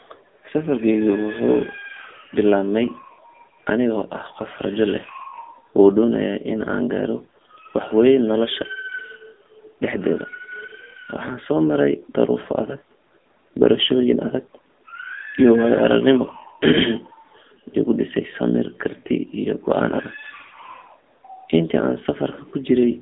Safarkaygu wuxuu bilaabmay anigoo ah qof rajo leh oo doonaya in uu gaaro wax weyn nolosha dhexdeeda. Waxaan soo maray duruufo adag, barashooyin adag iyo waayo-aragnimooyin igu dhisay samir, karti iyo go’aan adag. Intii aan safarka ku jiray